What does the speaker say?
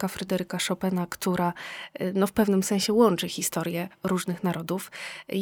Fryderyka Chopina, która y, no, w pewnym sensie łączy historię różnych narodów.